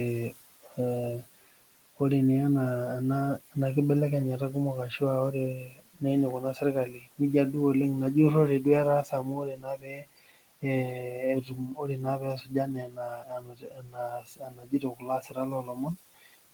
oree naa ena kibelenyata kumok ashua enikira sirkali najia duo oleng ina jurore ,ore naa peese ena enajito kulo asirak loolomon